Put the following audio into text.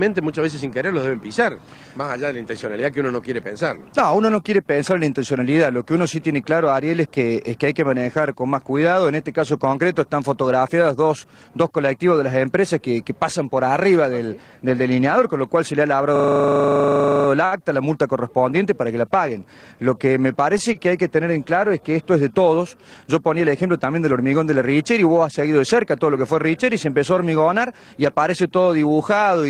muchas veces sin querer los deben pisar, más allá de la intencionalidad que uno no quiere pensar. No, uno no quiere pensar en la intencionalidad. Lo que uno sí tiene claro, Ariel, es que, que hay que manejar con más cuidado. En este caso concreto están fotografiadas dos, dos colectivos de las empresas que, pasan por arriba del, delineador, con lo cual se le ha labrado el acta, la multa correspondiente para que la paguen. Lo que me parece que hay que tener en claro es que esto es de todos. Yo ponía el ejemplo también del hormigón de la Richer y vos ha seguido de cerca todo lo que fue Richer y se empezó a hormigonar y aparece todo dibujado y